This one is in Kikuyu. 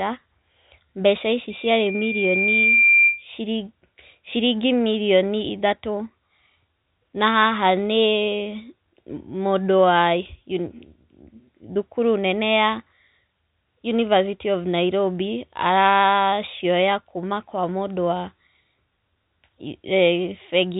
mbeca ici ciarĩ mirioni shili shilingi mirioni ithatũ. Na haha nĩ mũndũ wa uni thukuru nene ya University of Nairobi aracioya kuma kwa mũndũ wa bengĩ